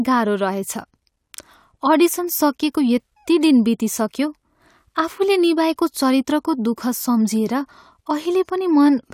गाह्रो रहेछ। अडिसन सकिएको यति दिन बितिसक्यो, आफुले निभाएको चरित्रको दुःख सम्झिएर अहिले पनि मन